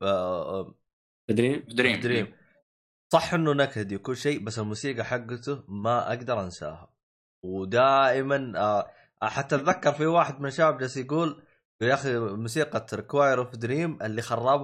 دريم دريم دريم صح انه نكدي وكل شيء بس الموسيقى حقته ما اقدر انساها ودائما آه، حتى اتذكر في واحد من الشباب جالس يقول يا اخي موسيقى ريكواير اوف دريم اللي خربها